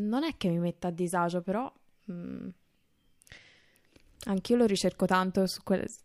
non è che mi metta a disagio, però... Mh, mm, anch'io lo ricerco tanto que-